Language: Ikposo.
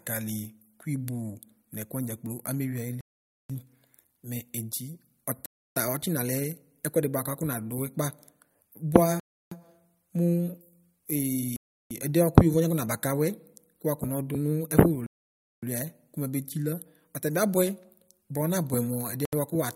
dzakali, kuibo nɛkuwani dza gblo ameyui ayili mɛ dzi. Ɔta ɔtsinalɛ ɛkuɛdi bua kakɔna duwuikpa. Bua mu ɛdiɛ buaku yovowani afona ba kawue, ku wakɔnodu nu ɛkululie kumabedzila, ɔtɔbiabue bua ɔnabuɛ lu ɛdiɛ buaku wuatu